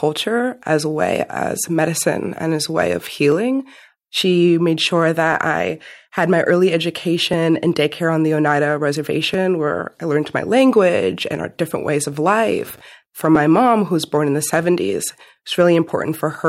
culture as a way as medicine and as a way of healing. She made sure that I had my early education and daycare on the Oneida Reservation, where I learned my language and our different ways of life from my mom, who was born in the 70s it's really important for her